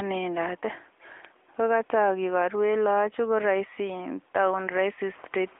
newendote oo kotok yukorwen loochu koroisi iin taon roisi street